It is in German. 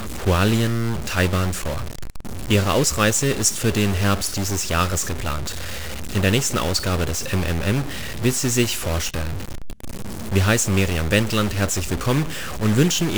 Hualien, Taiwan vor. Ihre Ausreise ist für den Herbst dieses Jahres geplant. In der nächsten Ausgabe des MMM wird sie sich vorstellen. Wir heißen Miriam Wendland herzlich willkommen und wünschen ihr